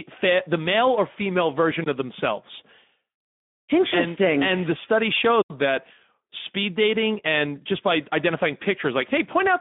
the male or female version of themselves. Interesting. And, and the study showed that speed dating and just by identifying pictures, like, hey, point out